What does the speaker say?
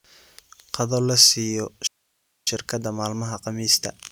Qado la siiyo shirkadda maalmaha Khamiista